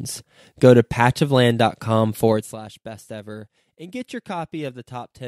Go to patchofland.com forward slash best ever and get your copy of the top 10